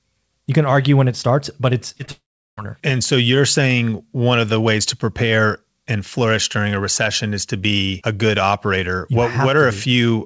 You can argue when it starts, but it's it's corner. And so you're saying one of the ways to prepare and flourish during a recession is to be a good operator. You what what are a few